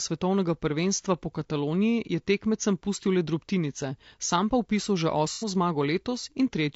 svetovnega prvenstva po Kataloniji je tekmecem pustil le drobtinice, sam pa vpisal že osmo zmago letos in tretjo